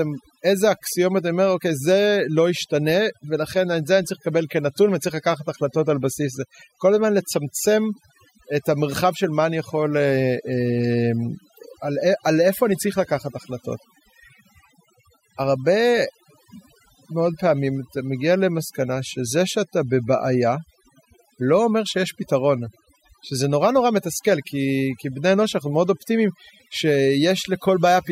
איזה אקסיומת אני אומר אוקיי זה לא ישתנה ולכן את זה אני צריך לקבל כנתון וצריך לקחת החלטות על בסיס זה כל הזמן לצמצם את המרחב של מה אני יכול אה, אה, על, על איפה אני צריך לקחת החלטות. הרבה מאוד פעמים אתה מגיע למסקנה שזה שאתה בבעיה לא אומר שיש פתרון. שזה נורא נורא מתסכל כי כי בני אנוש אנחנו מאוד אופטימיים שיש לכל בעיה